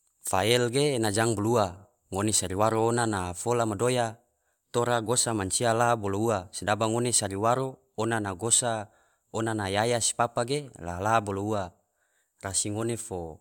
fael ge ena jang bolo ua, ngone sari waro ona na fola madoya tora gosa mansia laha bolo ua, sedaba ngone sari waro ona na gosa ona na yaya se papa bolo ua rasi ngona